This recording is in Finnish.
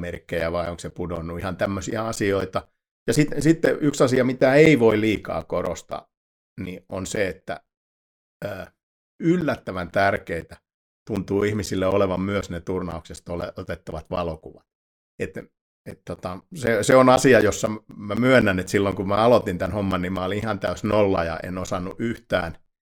merkkejä vai onko se pudonnut, ihan tämmöisiä asioita. Ja sit, sitten yksi asia, mitä ei voi liikaa korostaa, niin on se, että ö, yllättävän tärkeitä tuntuu ihmisille olevan myös ne turnauksesta otettavat valokuvat. Että et tota, se, se on asia, jossa mä myönnän, että silloin kun mä aloitin tämän homman, niin mä olin ihan täys nolla ja en osannut yhtään.